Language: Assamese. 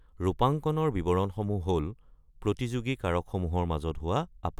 ৰূপাঙ্কণৰ বিৱৰণসমূহ হ'ল প্ৰতিযোগী কাৰকসমূহৰ মাজত হোৱা